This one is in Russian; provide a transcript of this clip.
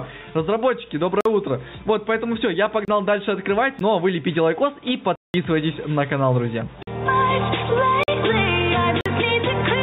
Разработчики, доброе утро. Вот, поэтому все, я погнал дальше открывать, но вы лепите лайкос и подписывайтесь на канал, друзья.